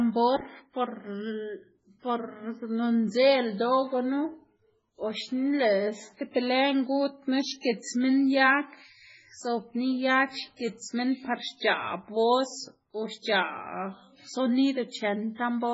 tambor por por lo ndze ldoꞌ gunu oxna lëꞌ stib be lë ngud knu xgits minn yag, zob niy yag xgits minn par xc̲h̲aꞌ voz o xc̲h̲aꞌ sonido c̲h̲en tambor.